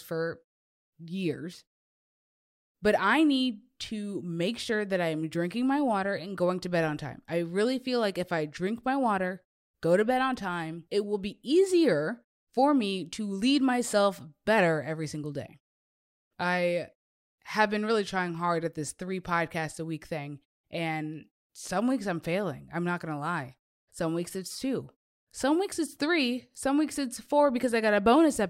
for years. But I need to make sure that I am drinking my water and going to bed on time. I really feel like if I drink my water, go to bed on time, it will be easier for me to lead myself better every single day. I have been really trying hard at this 3 podcasts a week thing and some weeks I'm failing. I'm not going to lie. Some weeks it's two. Some weeks it's three. Some weeks it's four because I got a bonus